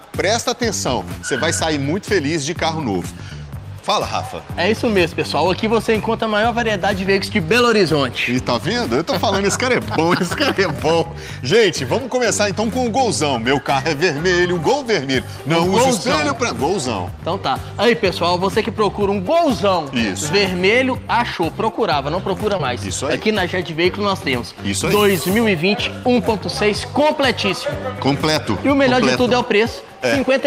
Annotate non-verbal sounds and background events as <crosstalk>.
presta atenção, você vai sair muito feliz de carro novo. Fala, Rafa. É isso mesmo, pessoal. Aqui você encontra a maior variedade de veículos de Belo Horizonte. E tá vendo? Eu tô falando, esse cara é bom, <laughs> esse cara é bom. Gente, vamos começar então com o Golzão. Meu carro é vermelho, um Gol vermelho. Não um usa espelho pra Golzão. Então tá. Aí, pessoal, você que procura um Golzão Isso. vermelho, achou, procurava, não procura mais. Isso aí. Aqui na Jet Veículo nós temos Isso aí. 2020 1.6 completíssimo. Completo. E o melhor Completo. de tudo é o preço. É.